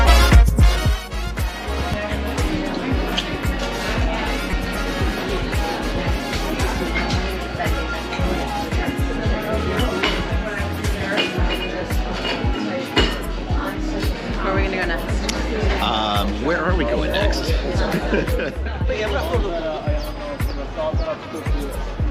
Um, where are we going next? Honestly,